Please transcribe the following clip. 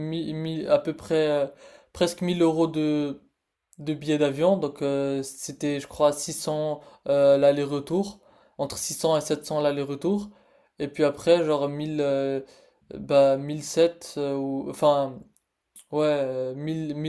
mi- mi- à peu près, euh, presque 1000 euros de, de billets d'avion. Donc, euh, c'était, je crois, 600 euh, l'aller-retour. Entre 600 et 700 l'aller-retour. Et puis après, genre 1000 euh, bah, 1007, euh, ou, enfin, ouais, euh, mille mille